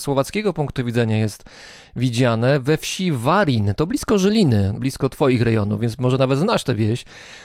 słowackiego punktu widzenia jest widziane, we wsi Warin, to blisko Żyliny, blisko Twoich rejonów, więc może nawet znasz tę wieś,